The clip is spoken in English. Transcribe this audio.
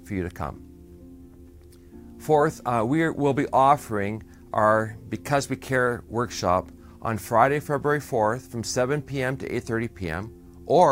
for you to come. Fourth, uh, we will be offering our Because We Care workshop on Friday, February 4th from 7 p.m. to 8.30 p.m. or